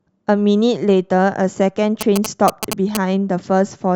a minute later a second train stopped behind the first faulty